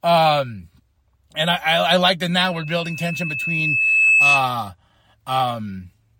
Um, and I, I, I like that now we're building tension between uh, um,